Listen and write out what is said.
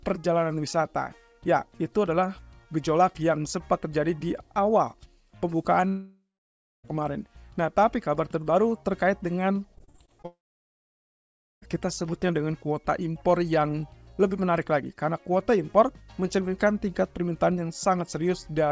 perjalanan wisata. Ya, itu adalah gejolak yang sempat terjadi di awal pembukaan kemarin. Nah, tapi kabar terbaru terkait dengan kita sebutnya dengan kuota impor yang lebih menarik lagi karena kuota impor mencerminkan tingkat permintaan yang sangat serius dari